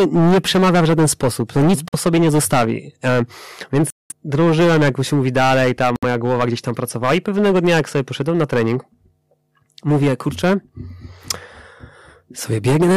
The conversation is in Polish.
nie przemawia w żaden sposób, to nic po sobie nie zostawi. E, więc drążyłem, jak się mówi dalej, ta moja głowa gdzieś tam pracowała i pewnego dnia, jak sobie poszedłem na trening, mówię, kurczę, sobie biegnę